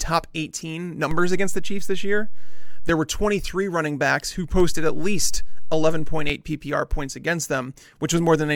top 18 numbers against the Chiefs this year. There were 23 running backs who posted at least 11.8 PPR points against them, which was more than